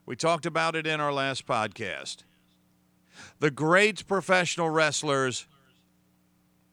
We talked about it in our last podcast. The great professional wrestlers